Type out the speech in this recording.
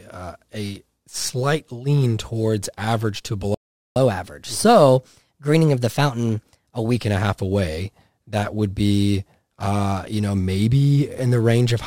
uh, a slight lean towards average to below average. So greening of the fountain a week and a half away, that would be, uh, you know, maybe in the range of